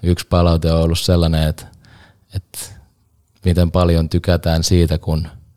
Yksi palaute on ollut sellainen, että, että miten paljon tykätään siitä, kun